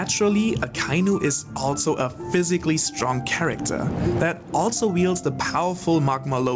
Naturally, Akainu is also a physically strong character that also wields the powerful Magmalogia